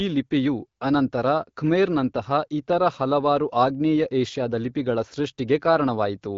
ಲಿಪಿಯು ಅನಂತರ ಖ್ಮೇರ್ನಂತಹ ಇತರ ಹಲವಾರು ಆಗ್ನೇಯ ಏಷ್ಯಾದ ಲಿಪಿಗಳ ಸೃಷ್ಟಿಗೆ ಕಾರಣವಾಯಿತು.